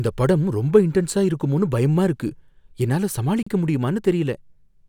இந்த படம் ரொம்ப இன்டென்ஸா இருக்குமோனு பயமா இருக்கு, என்னால சமாளிக்க முடியுமானு தெரியல.